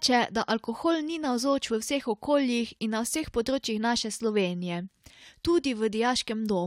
reče, da alkohol ni navzoč v vseh okoljih in na vseh področjih naše Slovenije, tudi v dijaškem